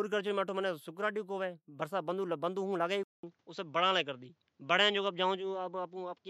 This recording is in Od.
پلڑی تو سکراٹی ھوی کونی۔ اھا سب بنڑ لی کرتی بنڑا